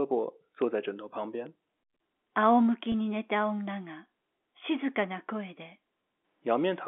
胳膊坐在枕头旁边。仰向きに寝た女が、静かな声で、仰面躺